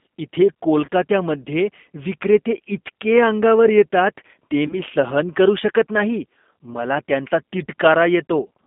इथे कोलकात्यामध्ये विक्रेते इतके अंगावर येतात ते सहन करू शकत नाही. मला त्यांचा तिटकारा येतो.